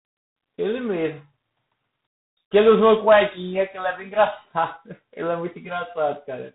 ele mesmo. Que ele usou uma cuequinha, que ele é bem engraçado. Ele é muito engraçado, cara.